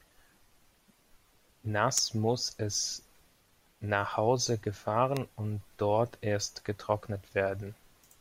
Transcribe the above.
Naß muß es nach Hause gefahren und dort erst getrocknet werden.